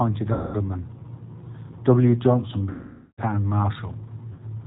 appointed aldermen; W. Johnson town marshal.